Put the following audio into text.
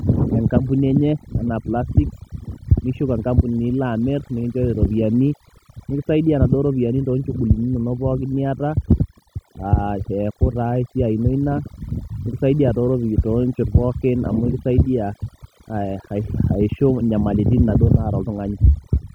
te nkampuni enye enaa plastic, nishuk enkampuni nilo amir nekinjori iropiani nekisaidia inaduo ropiani too nchugulini inonok niata aa eeku taa esiai ino ina, nekisaidia too njot pookin amu kisaidia aishu nyamalitin naduo naata oltung'ani.